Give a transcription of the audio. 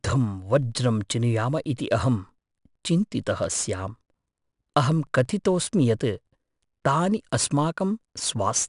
वज्रम् चिनुयाम इति अहं चिन्तितः स्याम्। अहं कथितोऽस्मि यत् तानि अस्माकं स्वास्थ्यं